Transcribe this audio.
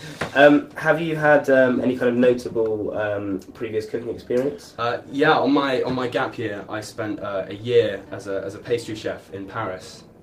Um, have you had um, any kind of notable um, previous cooking experience? Uh, yeah, on my on my gap year, I spent uh, a year as a as a pastry chef in Paris.